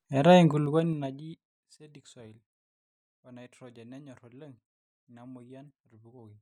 eetai enkulukuoni naji cedic soil o nitrogen nenyor oleng ina mweyian atupukoki